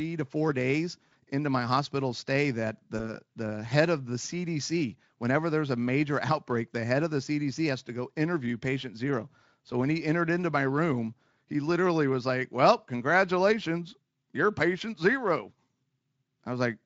to four days into my hospital stay that the the head of the CDC, whenever there's a major outbreak, the head of the CDC has to go interview patient zero. So when he entered into my room, he literally was like, "Well, congratulations, you're patient zero. I was like,